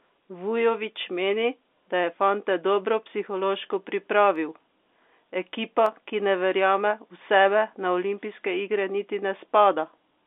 Vujović meni, da je fante dobro psihološko pripravil: "Ekipa, ki ne verjame v sebe, na olimpijske igre niti ne spada.